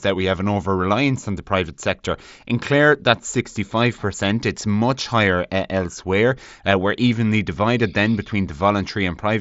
that we have an over reliance on the private sector. In Clare, that's 65%. It's much higher uh, elsewhere. Uh, we're evenly divided then between the voluntary and private